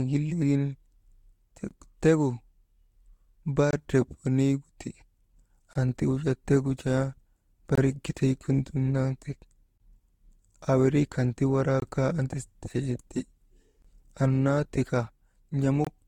hillegin, tegu bar ndrp weneyigu ti, anti wujaa tegu jaa barik giday gin dum naŋtek, aawiriikan ti waraa kaa andistee ti, annaa tika n̰amuk